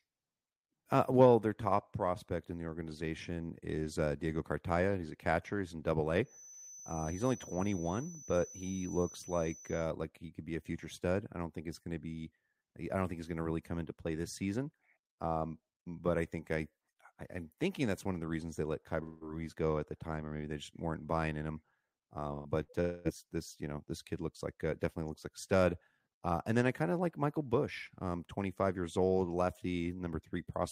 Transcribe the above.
Uh, well, their top prospect in the organization is uh, Diego Cartaya. He's a catcher. He's in Double A. Uh, he's only 21, but he looks like uh, like he could be a future stud. I don't think it's going to be. I don't think he's going to really come into play this season. Um, but I think I, I am thinking that's one of the reasons they let Keibert Ruiz go at the time, or maybe they just weren't buying in him. Um, but this this you know this kid looks like uh, definitely looks like a stud. Uh, and then I kind of like Michael Busch, um, 25 years old, lefty, number three prospect